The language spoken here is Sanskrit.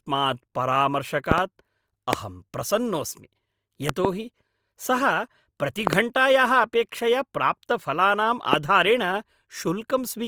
अस्मात् परामर्शकात् अहं प्रसन्नोऽस्मि, यतो हि सः प्रतिघण्टायाः अपेक्षया प्राप्तफलानाम् आधारेण शुल्कं